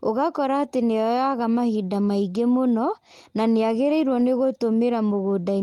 ũgakora atĩ nĩyoyaga mahinda maingĩ mũno, na nĩ agĩrĩirwo nĩ gũtũmĩra mũgũnda-inĩ